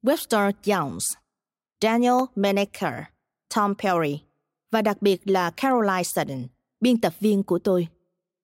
Webster Jones, Daniel Menaker, Tom Perry và đặc biệt là Caroline Sutton, biên tập viên của tôi.